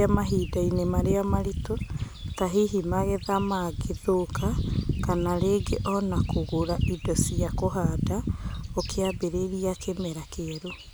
mahindainĩ marĩa maritũ ta hihi magetha mangĩ thũka kana ringĩ ona kũgũra Indo cia kũhanda ũkĩ ambiriria kimera kierũ.